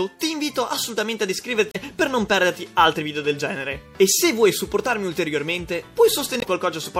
ti invito assolutamente ad iscriverti per non perderti altri video del genere. E se vuoi supportarmi ulteriormente, puoi sostenermi col codice supporto